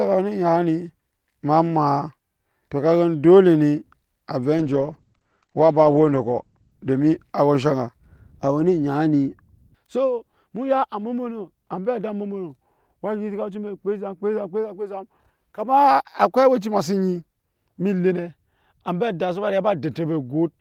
we eni nyaa ni na amaa to ka gani dole ne avɛ anjɔɔ wa ba we endokɔ domi awe ensheŋa awe ni enyaa ni so emu ya ambɔ mbons ambe ada ambɔ-mbɔm kpaa ezam kpaa ezam kpaa ezamkpaa ezam kama akwai aweci ema si nyi ele ne ambe ada saba